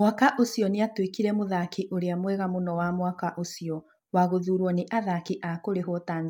Mwaka ũcio nĩ aatuĩkire mũthaki ũrĩa mwega mũno wa mwaka ũcio wa gũthuurwo nĩ athaki a kũrĩhũo